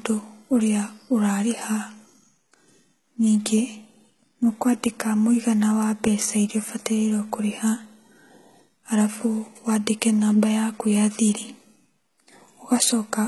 ũr'ĩa ũrarĩha. Ningĩ nĩũkwandĩka mũigana wambeca iria ũbataire kũrĩha, arabu wandĩke namba yaku ya thiri. Ũgacoka